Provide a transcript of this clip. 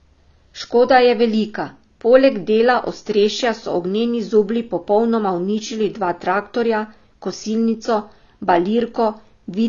Škoda je velika, poleg dela ostrešja so ognjeni zublji popolnoma uničili dva traktorja, kosilnico, balirko,